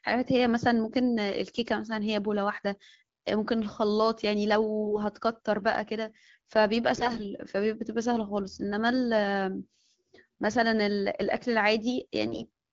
الحلويات هي مثلا ممكن آه، الكيكه مثلا هي بوله واحده آه، ممكن الخلاط يعني لو هتكتر بقى كده فبيبقى سهل فبتبقى سهله خالص انما ال مثلا ال- الاكل العادي يعني